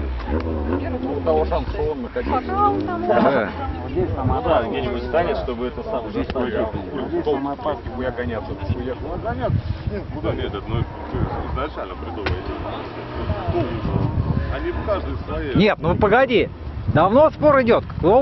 станционно ходить. Да. Здесь самое да, где-нибудь станет, чтобы это сам уже в полном парке я гоняться. Буя гоняться. Куда нет, ну изначально придумали. Они в каждой своей. Нет, ну погоди. Давно спор идет, кто